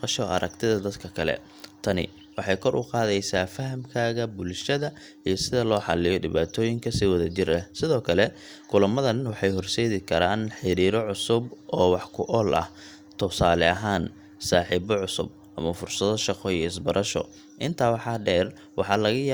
maqasho aragtida dadka kale. Tani waxay kor u qaadaysaa fahamkaaga bulshada iyo sida loo xalliyo dhibaatooyinka si wadajir ah. Sidoo kale, kulamadan waxay horseedi karaan xiriirro cusub oo wax-ku-ool ah, tusaale ahaan saaxiibo cusub, ama fursado shaqo iyo barasho. Intaa waxaa dheer, waxaa laga